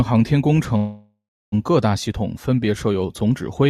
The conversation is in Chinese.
航天工程各大系统分别设有总指挥